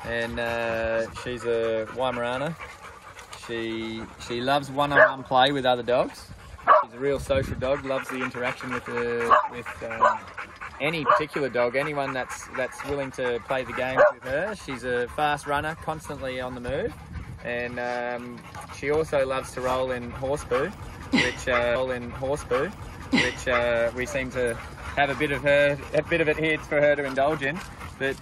and uh, she's a Weimaraner. She she loves one-on-one -on -one play with other dogs. She's a real social dog. Loves the interaction with the, with um, any particular dog. Anyone that's that's willing to play the game with her. She's a fast runner, constantly on the move, and um, she also loves to roll in horse poo, which uh, we seem to have a bit of her, a bit of it here for her to indulge in. But